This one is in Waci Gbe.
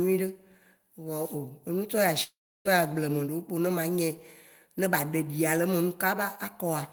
nyuiɖe. Vɔ o, énu tsɔ yi ashimè, yi agblé ɖewo ko ne ma nyĩ né ba ɖé ɖia leme num kaba, a kɔa,